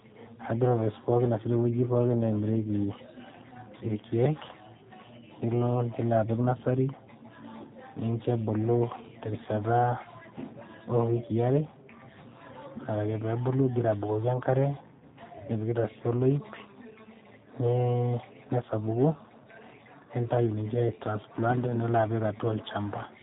, toowuejitin pookin naamirieki ilkiek. Nilo, nilo apik nursery ninche ebulu terishata oo wiki are. Ore ake pee ebulu nipikita sii oloip nii nesapuku nintayu ninche ai transplant nilo apik olchamba.